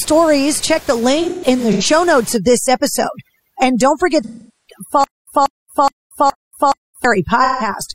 stories, check the links in the show notes of this episode. And don't forget follow, Carrie podcast.